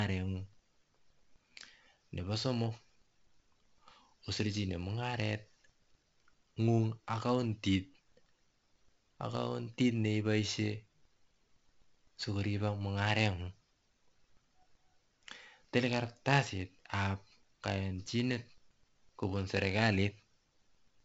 ngung nepo somok osirchinen mungaret ngung ak kountit ak kountit neboishen sikoripok mungaret ngung til kartasitab koyonchinet kobun serkalit